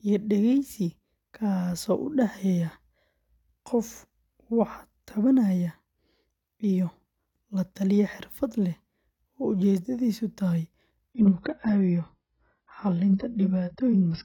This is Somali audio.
iyo dhegeysi, kaas oo u dhexeeya qof wax tabanaya iyo la-taliye xirfad leh oo ujeedadiisu tahay inuu ka caawiyo xallinta dhibaatooyin